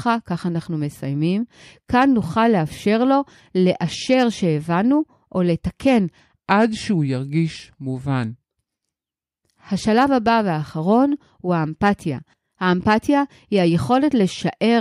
כך אנחנו מסיימים. כאן נוכל לאפשר לו לאשר שהבנו, או לתקן עד שהוא ירגיש מובן. השלב הבא והאחרון הוא האמפתיה. האמפתיה היא היכולת לשער